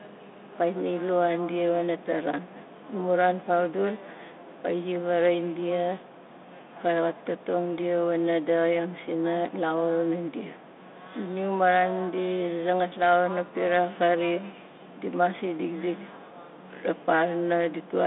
kait nai lua dia wana tarap amu ran faudul kai ziar vaaraxain dia ka xatkatong dia wana daxaing sina laxur wana dia xuning ma ran di zazangas laxur wana pira akari di mas si dikdik la parna ditwa